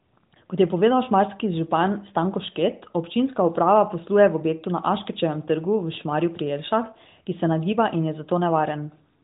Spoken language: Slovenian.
Kot je povedal šmarski župan Stanko Šket, občinska uprava posluje v objektu na Aškerčevem trgu v Šmarju pri Jelšah, ki se nagiba in je zato nevaren.